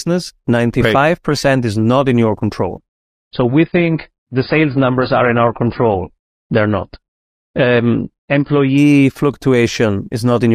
business, 95% right. is not in your control. So we think the sales numbers are in our control. They're not. Um, employee fluctuation is not in